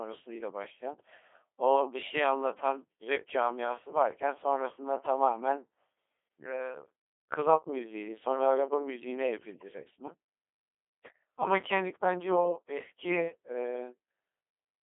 sonrasıyla başlayan o bir şey anlatan rap camiası varken sonrasında tamamen e, club müziği sonra araba müziğine evrildi resmen. Ama Kendrick bence o eski e,